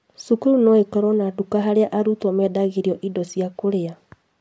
Cukuru no ĩkorwo na nduka harĩa arutwo mendagĩrio indo cia kũrĩa